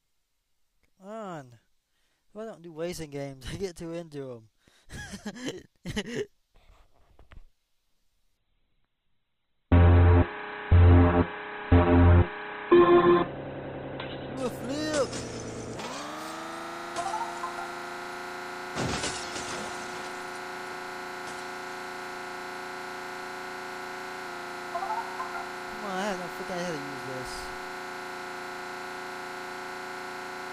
Come on. I don't do racing games? I get too into them. think I had to use this.